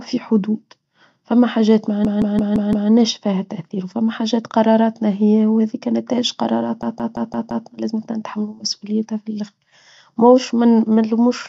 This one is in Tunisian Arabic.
في حدود فما حاجات معناش فيها تأثير فما حاجات قراراتنا هي وذي كانت هاش قراراتنا لازم نتحملوا مسؤوليتها في اللغة مانلومش